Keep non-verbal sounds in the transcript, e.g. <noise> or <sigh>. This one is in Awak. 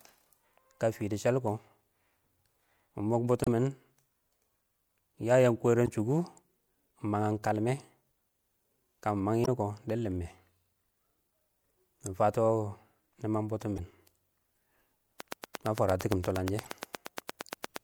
<noise> kashɪ fɪ shɛl kʊ <noise> kɪɪn ma mok botɔ mɪn, ɪng ya yang kwareng shuku ɪng manghan kalmɛ kamɪ mang yoni kʊ dɪ limme, mɪ fətɔ <noise> nima butomin <noise> ma fwaratikim tʊləngshɪ.